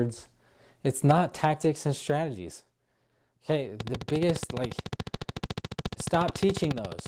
It's not tactics and strategies. Okay, the biggest like stop teaching those